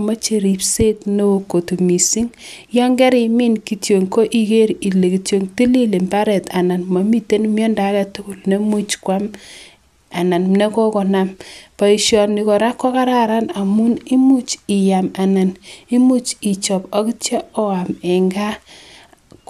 mamoche ribset neo kot mising. Yon karimin kityo ko iger ile kityo tilil imbaret anan mamite miendo age tugul nemuch kwam anan negogonam. Boisioni kora ko kararan amu imuch ayam anan imuch ichob agitio oam eng gaa